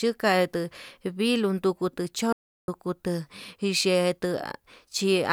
xhukatu viluu chikatuu choto ndukutu ndichetu chi